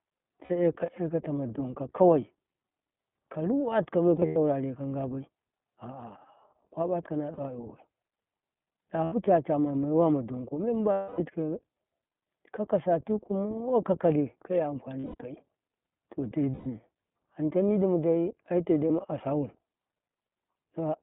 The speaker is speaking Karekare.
sai ka iyata ka ma dan kau kawai kar wati ku bai ka shaurareka ngabai a'ah kwabatikau na ina yawatai dafi caca ma mai wa madonku me mbandi dafetikaye kakasati kumo kakali kaye amfani ka kai to dai-dai ne, anca nidimu dai aite dai mu aswun